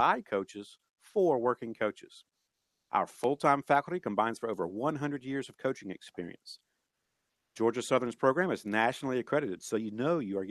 by coaches for working coaches. Our full time faculty combines for over 100 years of coaching experience. Georgia Southern's program is nationally accredited, so you know you are